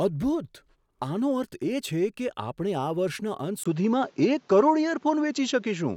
અદ્ભૂત! આનો અર્થ એ છે કે આપણે આ વર્ષના અંત સુધીમાં એક કરોડ ઇયરફોન વેચી શકીશું!